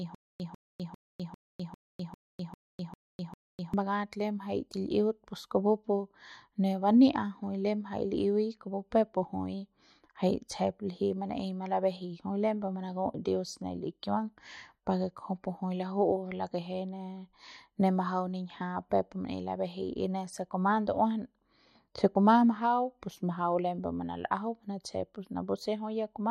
bakat lem gjai til'iuit pus kupu pu ne bania'a jui lam jai li'iuiñ kupu pu peuk pu jui jai tsep liji peuk pu manei malabejei jui lem manaku'uts dios ne l'i kiuang pa ke kuju pu jui laju'u lakeje ne ne majau niñja peuk pu manaei labejei y ne se kuma ndu'uajan se kuma majau pus majau lembe manal'ajau manatjep napu se jui ya kuma.